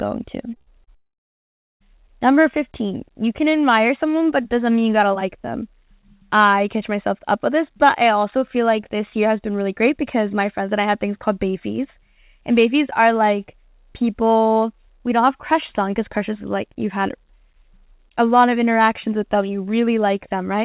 going to. Number 15, you can admire someone, but doesn't mean you gotta like them. I catch myself up with this, but I also feel like this year has been really great because my friends and I have things called Bayfies. And Bayfies are like people we don't have crushes on because crushes like you've had a lot of interactions with them, you really like them, right?